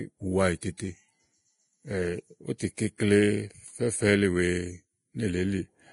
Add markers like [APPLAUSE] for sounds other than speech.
ɖi ùwaètete [HESITATION] bù tèkè ikle fɛ́fɛ̃ le wèe nélèeè elíì.